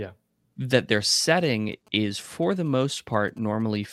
Yeah. That their setting is, for the most part, normally